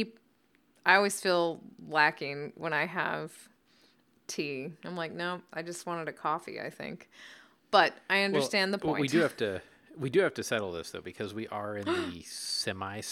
keep I always feel lacking when I have tea. I'm like, no, I just wanted a coffee, I think. But I understand well, the point. we do have to we do have to settle this though because we are in the semi